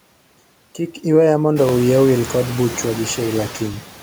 Kik iweya mondo wiya owil kod buchwa gi Sheila kiny.